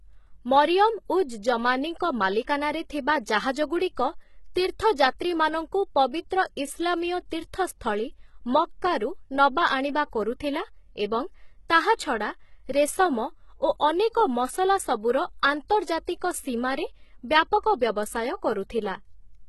ମରିୟମ ଉଜ୍ ଜମାନୀଙ୍କ ମାଲିକାନାରେ ଥିବା ଜାହାଜଗୁଡ଼ିକ ତୀର୍ଥଯାତ୍ରୀମାନଙ୍କୁ ପବିତ୍ର ଇସଲାମୀୟ ତୀର୍ଥସ୍ଥଳୀ ମକ୍କାରୁ ନବା ଆଣିବା କରୁଥିଲା ଏବଂ ତାହା ଛଡା ରେଶମ ଓ ଅନେକ ମସଲା ସବୁର ଆନ୍ତର୍ଜାତିକ ସୀମାରେ ବ୍ୟାପକ ବ୍ୟବସାୟ କରୁଥିଲା ।